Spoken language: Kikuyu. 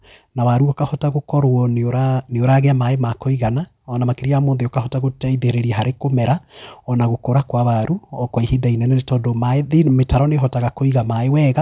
na waru ũkahota gũkorwo nĩ ũragĩa maĩ ma kũigana onamakĩria ya mothe ũkahota gũteithĩrĩria harĩ kũmera ona gũkũra kwa waru o kwa ihinda inene nĩ tondũ maĩ, mĩtaro nĩ ĩhotaga kũiga mĩ wega